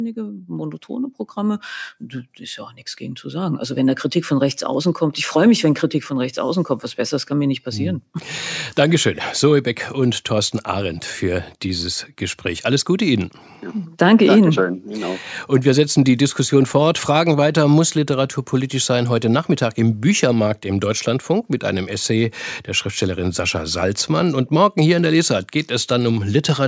monotone Programme. Das ist ja auch nichts gegen zu sagen. Also wenn da Kritik von rechts außen kommt, ich freue mich, wenn Kritik von rechts außen kommt. Was Besseres kann mir nicht passieren. Mhm. Dankeschön, Zoe Beck und Thorsten Arendt für dieses Gespräch. Alles Gute Ihnen. Ja. Danke Dankeschön. Ihnen. Genau. Und wir setzen die Diskussion fort. Fragen weiter. Muss Literatur politisch sein? Heute Nachmittag im Büchermarkt im Deutschlandfunk mit einem Essay der Schriftstellerin Sascha Salzmann. Und morgen hier in der Lesart geht geht es dann um Literatur